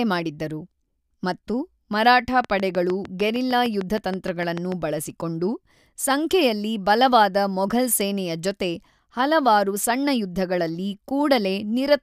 ಸಿದ್ಧತೆಮಾಡಿದ್ದರು, ಮತ್ತು ಮರಾಠಾ ಪಡೆಗಳು ಗೆರಿಲ್ಲಾ ಯುದ್ಧ ತಂತ್ರಗಳನ್ನು ಬಳಸಿಕೊಂಡು ಸಂಖ್ಯೆಯಲ್ಲಿ ಬಲವಾದ ಮೊಘಲ್ ಸೇನೆಯ ಜೊತೆ ಹಲವಾರು ಸಣ್ಣ ಯುದ್ಧಗಳಲ್ಲಿ ಕೂಡಲೇ